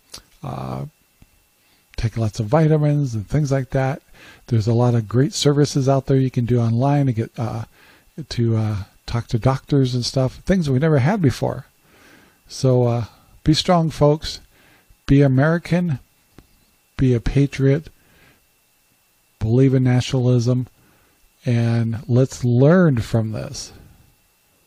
uh, take lots of vitamins and things like that. There's a lot of great services out there you can do online to get uh, to uh, talk to doctors and stuff, things we never had before. So uh, be strong, folks. Be American. Be a patriot. Believe in nationalism. And let's learn from this.